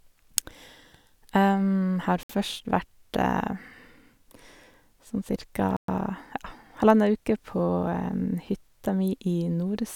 Har først vært sånn cirka, ja, halvanna uke på hytta mi i Nord-Sverige.